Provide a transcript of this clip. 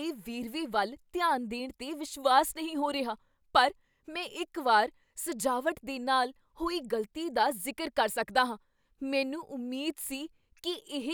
ਵੇਰਵੇ ਵੱਲ ਧਿਆਨ ਦੇਣ 'ਤੇ ਵਿਸ਼ਵਾਸ ਨਹੀਂ ਹੋ ਰਿਹਾ, ਪਰ ਮੈਂ ਇੱਕ ਵਾਰ ਸਜਾਵਟ ਦੇ ਨਾਲ ਹੋਈ ਗ਼ਲਤੀ ਦਾ ਜ਼ਿਕਰ ਕਰ ਸਕਦਾ ਹਾਂ। ਮੈਨੂੰ ਉਮੀਦ ਸੀ ਕੀ ਇਹ